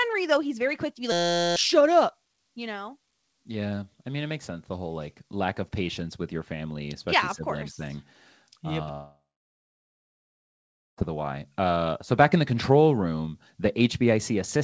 henry though he's very quick to be like shut up you know yeah i mean it makes sense the whole like lack of patience with your family especially yeah, siblings thing yep. to the why. Uh, so back in the control room, the HBIC